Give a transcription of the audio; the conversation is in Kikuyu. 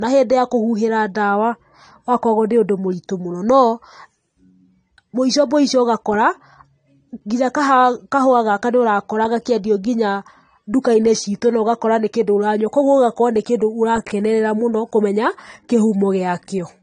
na kũhuhĩra ndawa gwakoragũo nĩ ũndũ mũritũ mũno no, mũico mũico ũgakora nginya kahũa gaka nĩ ũrakora gakĩendio nginya nduka-inĩ ciitũ na ũgakora nĩ kĩndũ ũranyua kwoguo ũgakora nĩ kĩndũ ũrakenerera mũno kũmenya kĩhumo gĩakĩo.